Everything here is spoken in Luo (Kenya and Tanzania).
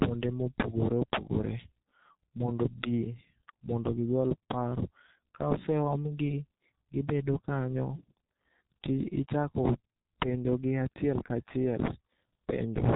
kuonde mopogore opogore mondo bii mondo gigol paro kaoseomgi gibedo kanyo tichako penjogi achiel kachiel penjo